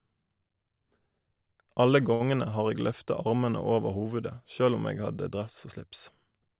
Alle gongene har eg løfta armane over hovudet, sjølv om eg hadde dress og slips.